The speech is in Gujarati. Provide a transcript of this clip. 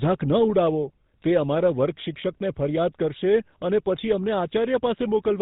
મજાક ન ઉડાવો. તે અમારા વર્ગ શિક્ષકને ફરિયાદ કરશે અને પછી અમને આચાર્ય પાસે મોકલવામાં